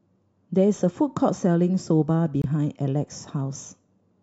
there is a food court selling Soba behind Alec's house